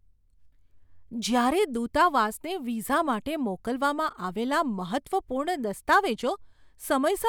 જ્યારે દૂતાવાસને વિઝા માટે મોકલવામાં આવેલા મહત્ત્વપૂર્ણ દસ્તાવેજો સમયસર